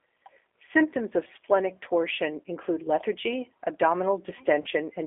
Symptoms of splenic torsion include lethargy, abdominal distension and